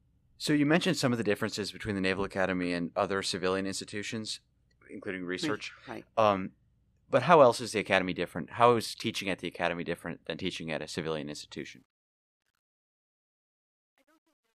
So you mentioned some of the differences between the Naval Academy and other civilian institutions, including research. Right. Um, but how else is the academy different? How is teaching at the academy different than teaching at a civilian institution? I don't think there